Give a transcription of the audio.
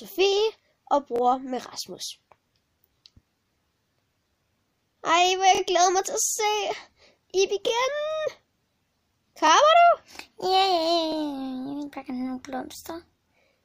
Sofie og bror med Rasmus. Ej, hvor jeg glæder mig til at se Ib igen. Kommer du? Ja, ja, ja. Jeg vil ikke nogle blomster.